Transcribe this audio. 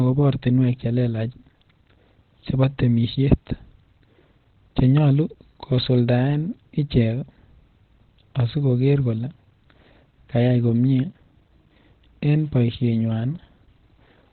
akobo ortinwek chelelach chebo temishet chenyolun kosuldaen ichek asikoker kole kayai komye en boishenywai